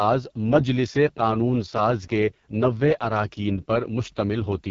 ساز مَجلِسِ قانُون ساز کے نوے اراکین پر مشتمل ہوتی